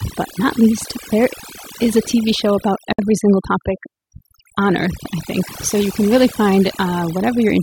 but not least, there is a TV show about every single topic on earth, I think. So you can really find uh, whatever you're